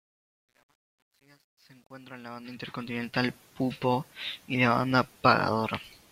Entre las más conocidas se encuentran la banda Intercontinental Poopó, y la banda Pagador.